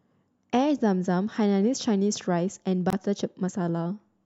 Air Zam Zam Hainanese Chicken Rice and butter chip masala